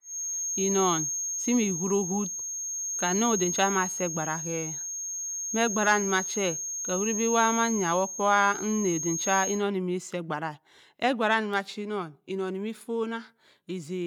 Enonn simmi oworo-owobu nwn aden che be m’asi e bh-era me ebuera che, owuribi manyi nna aden cha ennon omo si ebuera. a, ebhera wa si enonn, ennon ama ofbha ezeh,